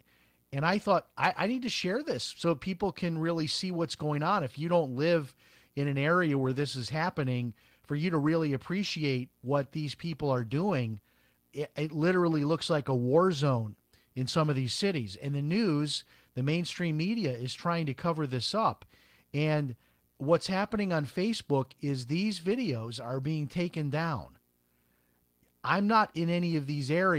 And I thought, I, I need to share this so people can really see what's going on. If you don't live in an area where this is happening, for you to really appreciate what these people are doing, it, it literally looks like a war zone in some of these cities. And the news, the mainstream media is trying to cover this up. And what's happening on Facebook is these videos are being taken down. I'm not in any of these areas